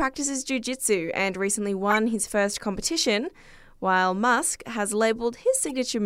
practices jiu-jitsu and recently won his first competition, while Musk has labelled his signature